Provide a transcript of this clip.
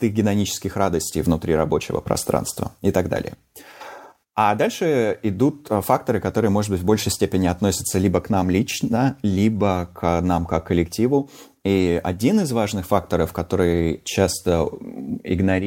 гедонических радостей внутри рабочего пространства и так далее. А дальше идут э, факторы, которые, может быть, в большей степени относятся либо к нам лично, либо к нам как коллективу. И один из важных факторов, который часто